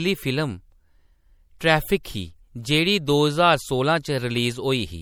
Film traffic ही, जेह्‌‌ड़ी दो ज्हार सोलां च रिलीज होई ही।